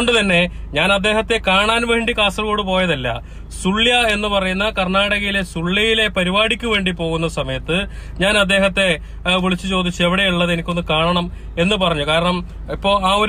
തന്നെ ഞാൻ അദ്ദേഹത്തെ കാണാൻ വേണ്ടി കാസർഗോഡ് പോയതല്ല സുള്ളിയ എന്ന് പറയുന്ന കർണാടകയിലെ സുള്ളിയിലെ പരിപാടിക്ക് വേണ്ടി പോകുന്ന സമയത്ത് ഞാൻ അദ്ദേഹത്തെ വിളിച്ചു ചോദിച്ചു എവിടെയുള്ളത് എനിക്കൊന്ന് കാണണം എന്ന് പറഞ്ഞു കാരണം ഇപ്പോൾ ആ